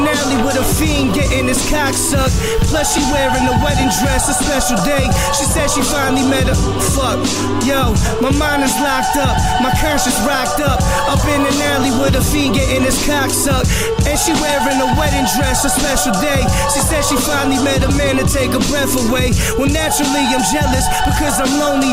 alley with a fiend getting his cock sucked. Plus, she wearing a wedding dress, a special day. She said she finally met a Fuck, yo, my mind is locked up, my conscience racked up. Up in an alley with a fiend getting his cock sucked. And she wearing a wedding dress, a special day. She said she finally met a man to take take a breath away. Well, naturally, I'm jealous because I'm lonely.